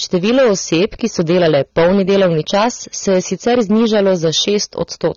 Število oseb, ki so delale polni delovni čas, se je sicer znižalo za šest